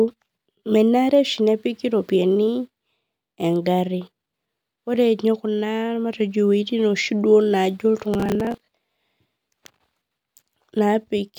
menare oshi nepiki ropiyani eng'ari ore nye ewoi najo ltung'anak kepiki